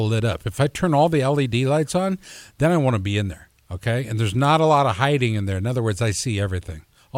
lit up. If I turn all the LED lights on, then I want to be in there. Okay. And there's not a lot of hiding in there. In other words, I see everything, all